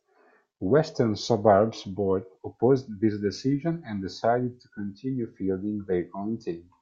Western Suburbs board opposed this decision and decided to continue fielding their own team.